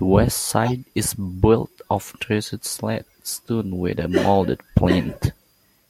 The west side is built of dressed slate stone with a moulded plinth.